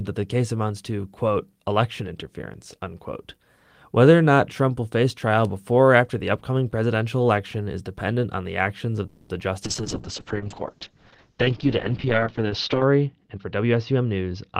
that the case amounts to, quote, election interference, unquote. Whether or not Trump will face trial before or after the upcoming presidential election is dependent on the actions of the justices of the Supreme Court. Thank you to NPR for this story, and for WSUM News,